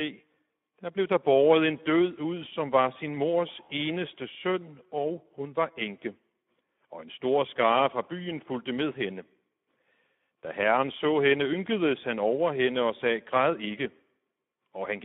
se, der blev der borget en død ud, som var sin mors eneste søn, og hun var enke. Og en stor skare fra byen fulgte med hende. Da herren så hende, ynkedes han over hende og sagde, græd ikke. Og han